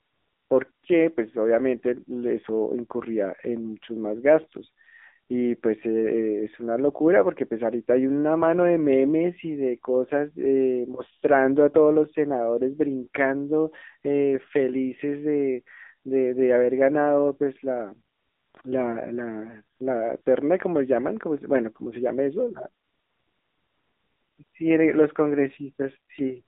porque pues obviamente eso incurría en muchos más gastos. Y pues eh, eh, es una locura porque pues ahorita hay una mano de memes y de cosas eh, mostrando a todos los senadores brincando eh, felices de, de, de haber ganado pues la, la, la, la terna, como llaman, como, se- bueno, como se llama eso, Sí, eh, los congresistas, sí,